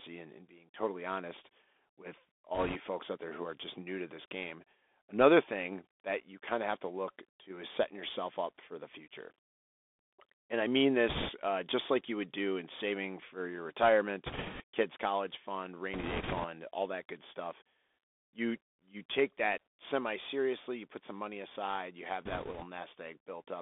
and, and being totally honest with all you folks out there who are just new to this game. Another thing that you kind of have to look to is setting yourself up for the future. And I mean this uh, just like you would do in saving for your retirement kids college fund, rainy day fund, all that good stuff. You you take that semi seriously, you put some money aside, you have that little nest egg built up.